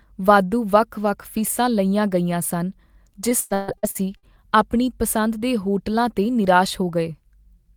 ਵਾਧੂ ਵੱਖ ਵੱਖ ਫੀਸਾਂ ਲਈਆਂ ਗਈਆਂ ਸਨ, ਜਿਸ ਨਾਲ ਅਸੀਂ ਆਪਣੀ ਪਸੰਦ ਦੇ ਹੋਟਲਾਂ 'ਤੇ ਨਿਰਾਸ਼ ਹੋ ਗਏ